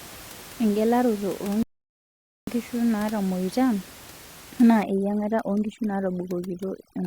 Engelaroto onkishu natamuoyita enaa eyiengata oonkishu naatobikokito